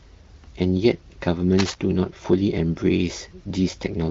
and yet governments do not fully embrace these